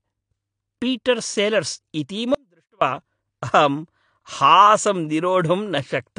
Peter Sellers इतीमं अहं हासं निरोढुं न